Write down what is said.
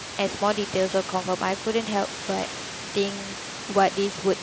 as more details were confirmed I couldn't help but think what this would